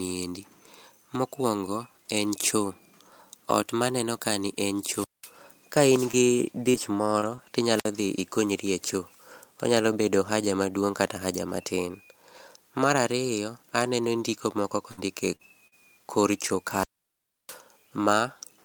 endi. Mokuongo en choo, ot maneno kaeni en Ka in gi dich moro, tinyalo dhi ikonyri e choo. Onyalo bedo haja maduong' kata haja matin. Mar ariyo, aneno ndiko moko kondik ekor choo Ma